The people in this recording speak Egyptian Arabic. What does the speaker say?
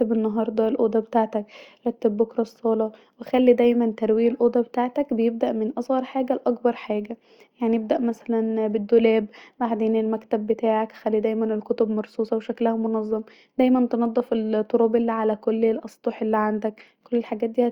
انهارده الأوضة بتاعتك وترتب بكره الصالة خلي دايما ترويق الأوضه بتاعتك بيبدأ من اصغر حاجه لأكبر حاجه يعني ابدا مثلا والدولاب بعدين المكتب بتاعك خلي مثلا الكتب مرصوصه وشكلها منظم نضف كل التراب الي علي الاسطح الي عندك دي اكتر حاجه